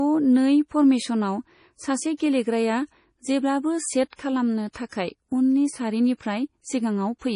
नै फर्मेशनआव, सासे गेलेग्राया जेब्लाबो सेट खालामनो थाखाय उननि सारिनिफ्राय सिगाङाव फैयो।